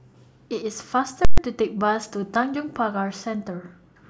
IT IS faster to Take Bus to Tanjong Pagar Centre